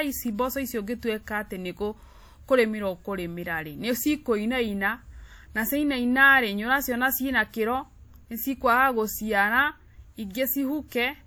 ici mboco icio ũngĩtuĩka nĩkũrĩmĩra ũkũrĩmĩra nĩ cikũinaina na ciainaina rĩ na nĩ ũraciona ci na kĩro, nĩcikwaga gũciara, ingĩ cihuke